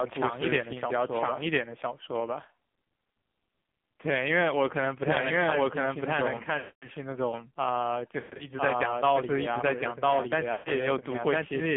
故事性比较强一点的小说吧。对，因为我可能不太能看得进去那种啊、就是一直在讲道理的呀，或者说什么样，但其也有读过一些